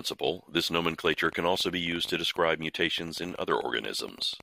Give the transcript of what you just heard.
principle, this nomenclature can also be used to describe mutations in other organisms.